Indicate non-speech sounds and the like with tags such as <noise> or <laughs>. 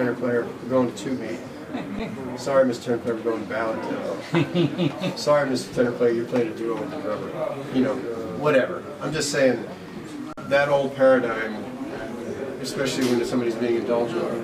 Tenor player, we're going to two beat. Sorry, Mr. Tenor player, we're going to ballad now. <laughs> Sorry, Mr. Tenor player, you're playing a duo with the drummer. You know, whatever. I'm just saying, that old paradigm especially when somebody's being indulgent and